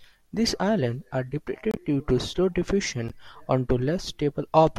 These islands are depleted due to slow diffusion onto less stable